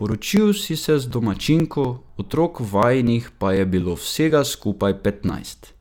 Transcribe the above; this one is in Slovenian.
Poročil si se z domačinko, otrok vajinih pa je bilo vsega skupaj petnajst.